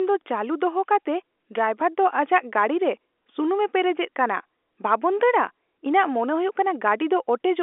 ᱫᱚ ᱪᱟᱞᱩ ᱫᱚᱦᱚ ᱠᱟᱛᱮ ᱰᱨᱟᱭᱵᱷᱟᱨ ᱫᱚ ᱟᱡᱟᱜ ᱜᱟᱹᱰᱤ ᱨᱮ ᱥᱩᱱᱩᱢ ᱮ ᱯᱮᱨᱮᱡᱼᱮᱫ ᱠᱟᱱᱟ ᱾ ᱵᱟᱵᱚᱱ ᱫᱟᱲᱼᱟ ? ᱤᱧᱟᱹᱜ ᱢᱚᱱᱮ ᱦᱩᱭᱩᱜ ᱠᱟᱱᱟ ᱜᱟᱹᱰᱤ ᱫᱚ ᱚᱴᱮᱡᱚᱜᱼᱟ